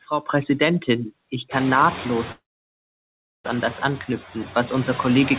Frau Präsidentin! Ich kann nahtlos an das anknüpfen, was unser Kollege